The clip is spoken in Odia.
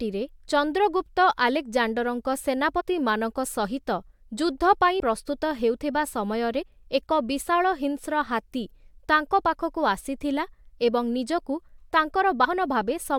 ଚନ୍ଦ୍ରଗୁପ୍ତ ଆଲେକ୍‌ଜାଣ୍ଡର୍‌ଙ୍କ ସେନାପତିମାନଙ୍କ ସହିତ ଯୁଦ୍ଧ ପାଇଁ ପ୍ରସ୍ତୁତ ହେଉଥିବା ସମୟରେ, ଏକ ବିଶାଳ ହିଂସ୍ର ହାତୀ ତାଙ୍କ ପାଖକୁ ଆସିଥିଲା ଏବଂ ନିଜକୁ ତାଙ୍କର ବାହନ ଭାବେ